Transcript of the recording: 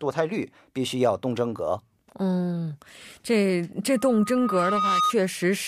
堕胎率，必须要动真格。嗯，这这动真格的话，确实